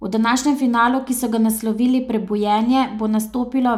V današnjem finalu, ki so ga naslovili Prebujenje, bo nastopilo